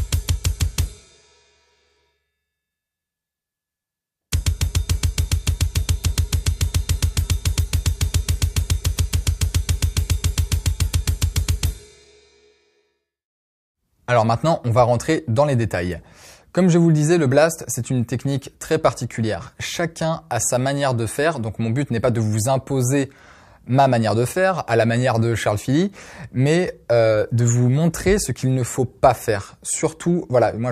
Alors maintenant, on va rentrer dans les détails. Comme je vous le disais, le blast, c'est une technique très particulière. Chacun a sa manière de faire, donc mon but n'est pas de vous imposer ma manière de faire, à la manière de Charles Philly, mais euh, de vous montrer ce qu'il ne faut pas faire. Surtout, voilà, moi